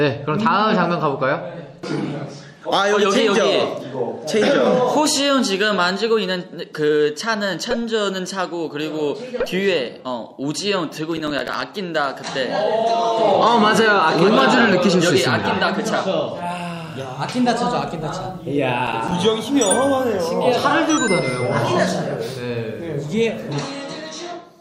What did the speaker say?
네, 그럼 다음 장면 가볼까요? 아 여기, 어, 여기, 체인저, 체인저. 호시형 지금 만지고 있는 그 차는 천저는 차고 그리고 뒤에 어, 오지형 들고 있는 거 약간 아낀다 그때. 어 맞아요. 얼마 줄을 아, 느끼실 수 있습니다. 아낀다 그 차. 아낀다 쳐줘, 아낀다 쳐. 이야. 아, 예. 우지 힘이 어마어마하네요. 신기하다. 칼을 들고 다녀요. 아낀다 쳐요. 네. 이게